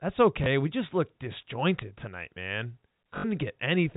that's okay we just looked disjointed tonight man couldn't get anything